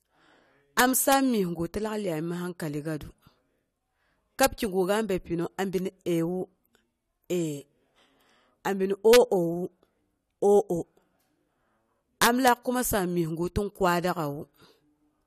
Am saam nyegu to lak lyai mi hankai gatou. Kab kiga ga bin pinang abi ni əiwu əi, abini o'owu, o'oh. An lak saam nyesgu tin kwarak'awu